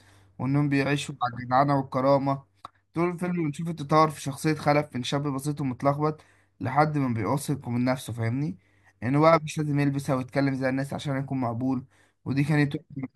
وإنهم بيعيشوا على الجدعنة والكرامة طول الفيلم بنشوف التطور في شخصية خلف من شاب بسيط ومتلخبط لحد ما بيواثق من نفسه فاهمني؟ إنه بقى مش لازم يلبس أو يتكلم زي الناس عشان يكون مقبول ودي كانت